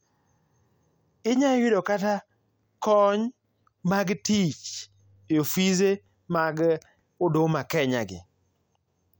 Inyalo yudo kata kony mag tich e ofise mag huduma Kenya gi.